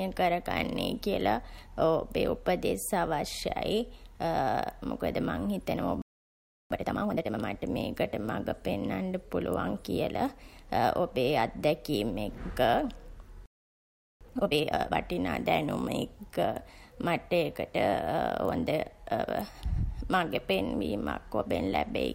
කරගන්නේ කියලා ඔබේ උපදෙස් අවශ්‍යයි. මොකද මං හිතනවා ඔබට තමා හොඳටම මට මේකට මඟ පෙන්වන්න පුළුවන් කියලා ඔබේ අත්දැකීම් එක්ක. ඔබේ වටිනා දැනුම එක්ක. මට ඒකට හොඳ මඟ පෙන්වීමක් ඔබෙන් ලැබෙයි